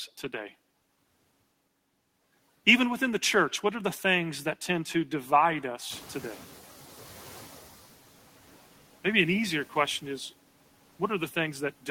today? Even within the church, what are the things that tend to divide us today? Maybe an easier question is what are the things that